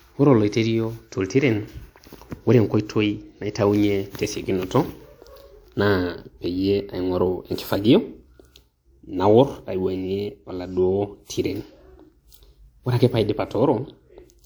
Ore oloiterio toltiren, ore enkoitoi naitaunte tesiokinoto, na peyie aing'oru enkifagio, naor naiwuang'ie toladuo tiren. Ore ake pe adip atooro,